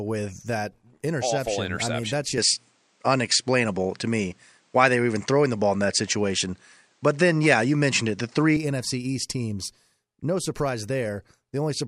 with that interception. interception. I mean, that's just unexplainable to me why they were even throwing the ball in that situation. But then, yeah, you mentioned it. The three NFC East teams, no surprise there. The only